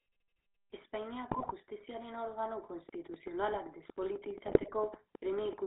Espainiako Justiziaren organo konstituzionalak despolitizatzeko premia